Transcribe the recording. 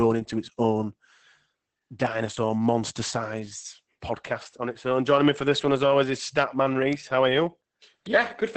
grown into its own dinosaur monster sized podcast on its own. Joining me for this one, as always, is Statman Reese. How are you? Yeah, good,